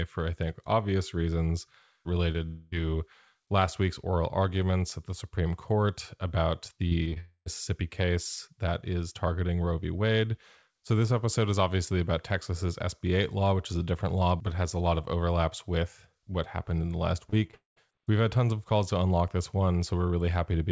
for, I think, obvious reasons related to last week's oral arguments at the Supreme Court about the Mississippi case that is targeting Roe v. Wade. So, this episode is obviously about Texas's SB 8 law, which is a different law but has a lot of overlaps with what happened in the last week. We've had tons of calls to unlock this one, so we're really happy to be